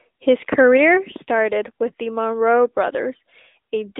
His career started with the "Monroe Brothers", a